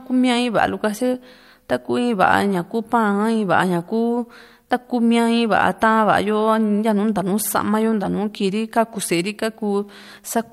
kumíia in va´a lu kase taku in va´a ña ku pa ka i´vaa ñaku ntakumia in va´a ta´va yo yanu nta nùù nta nu sama yo nta nu kiiri kaku sée ri kaku